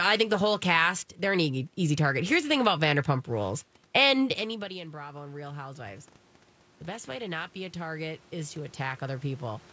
I think the whole cast, they're an easy target. Here's the thing about Vanderpump Rules and anybody in Bravo and Real Housewives the best way to not be a target is to attack other people.